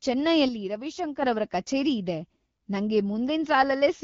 ಚೆನ್ನೈಯಲ್ಲಿ ರವಿಶಂಕರ್‌ ಅವ್ರ ಕಛೇರಿ ಇದೆ! ನಂಗೆ ಮುಂದಿನ್ ಸಾಲಲ್ಲೇ